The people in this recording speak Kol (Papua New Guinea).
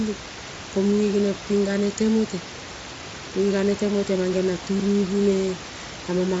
ko muge geniong ping gane temote. Muge gane temote mangeong na turuvume lamong manga